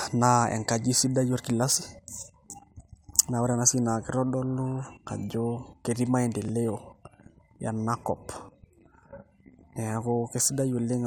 naa enkaji sidai orkilasi, naa ore ena siai naa kitodolu ajo ketii maendeleo ena kop, neeku kisidai oleng'